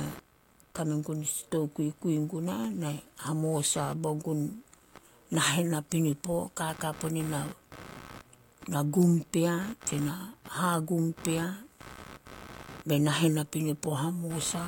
kame gun tsi tokui kui guna, na hamosa bo gun nahen napinipo kaka puni na- na gum pea tsi na hagum pea, be nahen napinipo hamosa